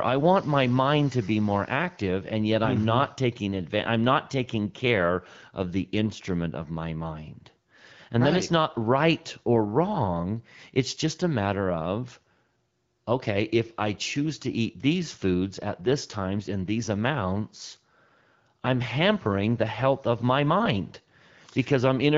I want my mind to be more active, and yet I'm mm-hmm. not taking adva- I'm not taking care of the instrument of my mind. And right. then it's not right or wrong. It's just a matter of okay, if I choose to eat these foods at this times in these amounts, I'm hampering the health of my mind because I'm